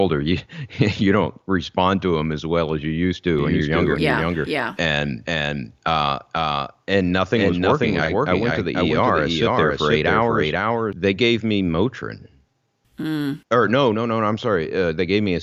older, you you don't respond to them as well as you used to when you're younger. Yeah. And uh, and nothing was working. I I went to the ER. I sit there for eight hours. They gave me Motrin. Mm. Or no, no, no, no I'm sorry. Uh, they gave me